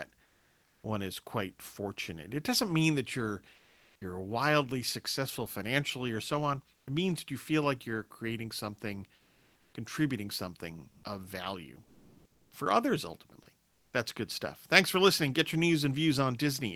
one is quite fortunate. It doesn't mean that you're you're wildly successful financially or so on. It means that you feel like you're creating something, contributing something of value for others ultimately. That's good stuff. Thanks for listening. Get your news and views on Disney